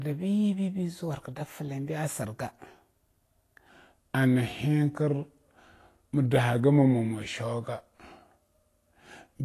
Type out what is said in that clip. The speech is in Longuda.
byibei ba zwarka daflei ba sirga, ahethir mdahaga mmwama shwoga,